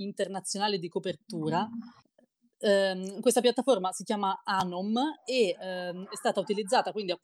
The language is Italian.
internazionale di copertura mm. Ehm, questa piattaforma si chiama Anom e ehm, è stata utilizzata quindi